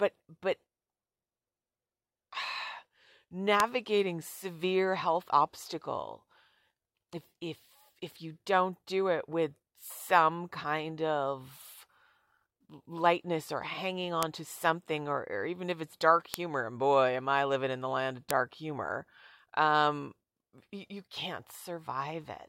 but but navigating severe health obstacle if if if you don't do it with some kind of lightness or hanging on to something or, or even if it's dark humor and boy am i living in the land of dark humor um, you, you can't survive